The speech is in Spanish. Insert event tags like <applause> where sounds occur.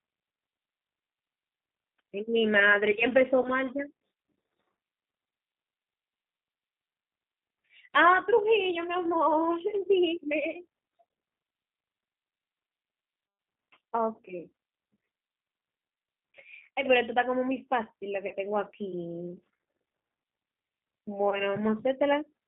Ay, mi madre, ya empezó mal ya. Ah, Trujillo, mi amor, <laughs> dime. Ok. Ay, pero esto está como muy fácil la que tengo aquí. Bueno, vamos a hacértela.